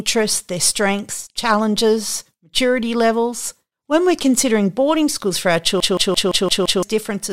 interests, their strengths, challenges, maturity levels. When we're considering boarding schools for our children, differences